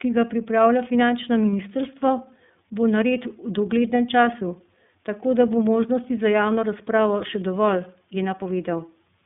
ki ga pripravlja finančno ministrstvo, bo nared v doglednem času, tako da bo možnosti za javno razpravo še dovolj, je napovedal.